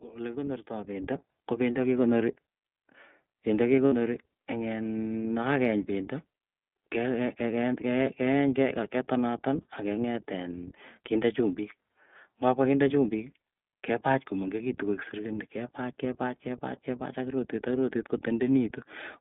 Lekikonortoi pendo, ko pendo kekonori eng en nokakeny pendo keny ke ketonaton akeng'et iin, kinde chumbiik. Koap kokakinde chumbiki, kepach komengekitu koek sirikenik, kepach kepach kepach kepach ak rotwek ak rotwet kotendenitu.